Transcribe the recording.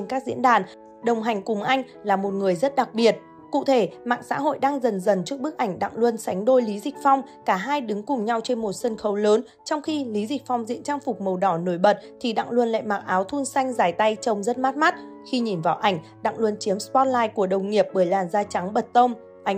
các diễn đàn. Đồng hành cùng anh là một người rất đặc biệt, Cụ thể, mạng xã hội đang dần dần trước bức ảnh Đặng Luân sánh đôi Lý Dịch Phong, cả hai đứng cùng nhau trên một sân khấu lớn, trong khi Lý Dịch Phong diện trang phục màu đỏ nổi bật thì Đặng Luân lại mặc áo thun xanh dài tay trông rất mát mắt. Khi nhìn vào ảnh, Đặng Luân chiếm spotlight của đồng nghiệp bởi làn da trắng bật tông. Ánh